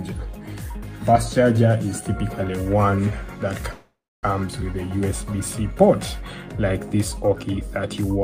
fast charger is typically one that comes with a USB-C port like this Aukey 30